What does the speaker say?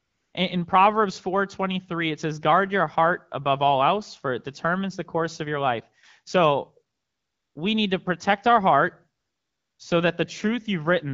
In Proverbs 4:23, it says, "Guard your heart above all else, for it determines the course of your life." So we need to protect our heart so that the truth you've written